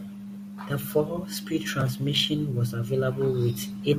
The four-speed transmission was available with